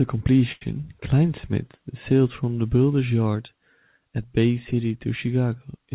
completion, "Kleinsmith" sailed from the builder's yard at Bay City to Chicago,